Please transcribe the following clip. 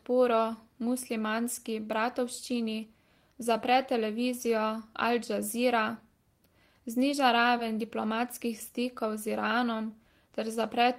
podporo Muslimanski bratovščini, zapre televizijo Al Džazira, zniža raven diplomatskih stikov z Iranom ter zapre